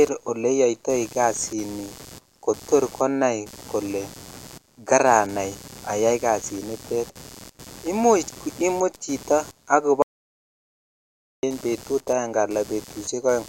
ole iyoitoi kasini kotor konai kole karanai again kasini imuch imut chito en betut ala betushek oeng